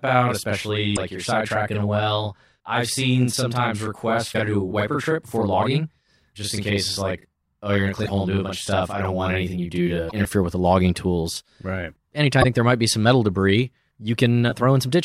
out, especially like you're sidetracking a well. I've seen sometimes requests got to do a wiper trip before logging, just in case it's like, oh, you're going to clean hole and do a bunch of stuff. I don't want anything you do to interfere with the logging tools. Right. Anytime think there might be some metal debris, you can throw in some ditch